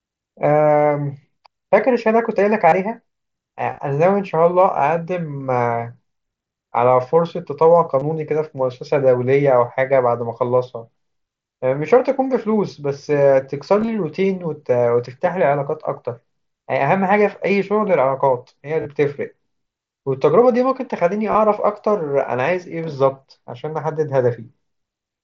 آم، فاكر الشهادة اللي كنت قايل لك عليها؟ آه، أنا ناوي إن شاء الله أقدم آه، على فرصة تطوع قانوني كده في مؤسسة دولية أو حاجة بعد ما أخلصها، آه، مش شرط تكون بفلوس بس آه، تكسر لي الروتين وت- وتفتح لي علاقات أكتر، آه، أهم حاجة في أي شغل العلاقات هي اللي بتفرق، والتجربة دي ممكن تخليني أعرف أكتر أنا عايز إيه بالظبط عشان أحدد هدفي.